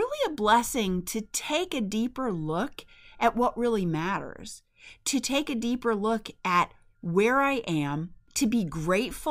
really a blessing to take a deeper look at what really matters, to take a deeper look at where I am, to be grateful